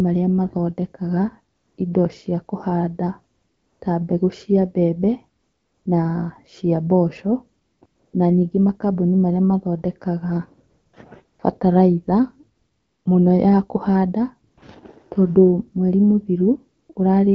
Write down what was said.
marĩa mathondekaga ta mbegũ cia mbembe na cia mboco na ningĩ makambuni marĩa mathondekaga bataraitha mũno ya kũhanda tondũ mweri mũthiru ũrarĩ